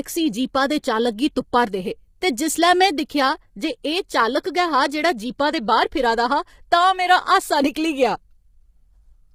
Taxi जीपा दे चालक गी तुप्पा 'रदे हे ते जिसलै में दिक्खेआ जे एह् चालक गै हा जेह्ड़ा जीपा दे बाह्र फिरा दा हा तां मेरा हासा निकली गेआ।